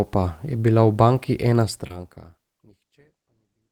ropa je bila v banki ena stranka, nihče pa ni bil